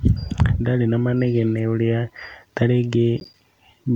ndarĩ na manegene ũrĩa ta rĩngĩ